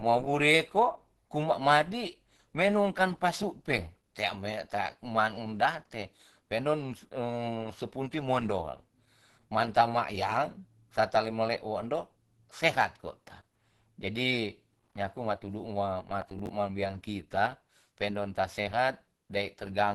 mawuri ko ku ma madi menom kan pasu pe. tea me ta man un da te pe'ndon sepunti mondol man ta makyang sa ta lumelek wo endo sehat ko ta. jadi nyaku matudu wa matudu wean kita, pe'ndon ta sehat dai tergangu